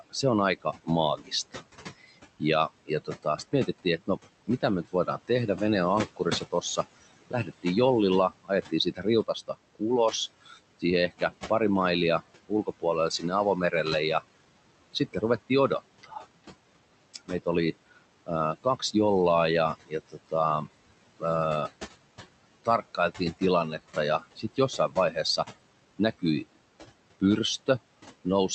se on aika maagista. Ja, ja tota, sitten mietittiin, että no mitä me nyt voidaan tehdä. Vene on ankkurissa tuossa. Lähdettiin jollilla, ajettiin siitä riutasta ulos, siihen ehkä pari mailia ulkopuolelle sinne avomerelle ja sitten ruvettiin odottaa. Meitä oli äh, kaksi jollaa ja, ja tota, äh, tarkkailtiin tilannetta ja sitten jossain vaiheessa näkyi pyrstö, nousee